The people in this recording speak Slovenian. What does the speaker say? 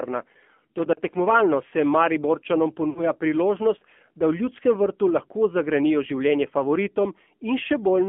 toda tekmovalno se Mariborčanom ponuja priložnost, da v Ljudskem vrtu lahko zagrenijo življenje favoritom in še bolj